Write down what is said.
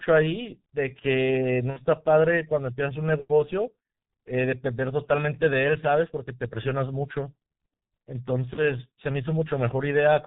ahí de que no está padre cuando empiezas un negocio eh, depender totalmente de él, ¿sabes? Porque te presionas mucho. Entonces, se me hizo mucho mejor idea